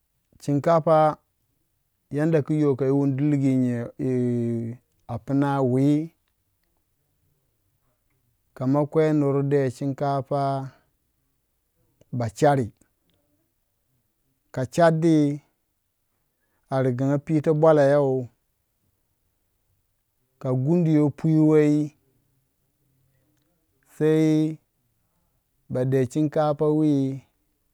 Chinkafa yanda kiyo yi dili a puna whi kama kwe nur de chinkafa ba chari ka chardi argine pitoh bwala youh ka gundu yoh pwi wei sei bade chinkafa wih